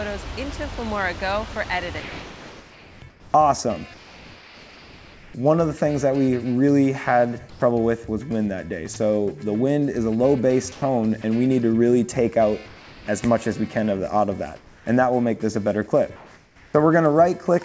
Photos into Filmora Go for editing. Awesome. One of the things that we really had trouble with was wind that day. So the wind is a low bass tone and we need to really take out as much as we can of the, out of that. And that will make this a better clip. So we're gonna right click